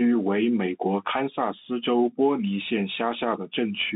为美国堪萨斯州波尼县辖下的镇区